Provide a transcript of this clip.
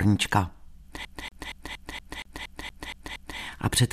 Horníčka. A před